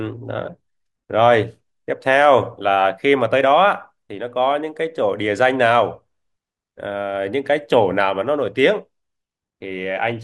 đó. rồi tiếp theo là khi mà tới đó á, thì nó có những cái chỗ địa danh nào ờ, những cái chỗ nào mà nó nổi tiếng thì anh